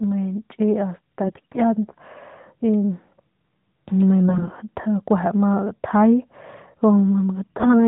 nme ntschi kiant y be ma kueje ma gtjai u mu mje ke ma gtaai